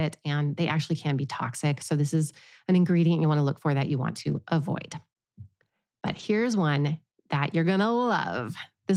and they actually can be toxic. So, this is an ingredient you want to look for that you want to avoid. But here's one that you're going to love this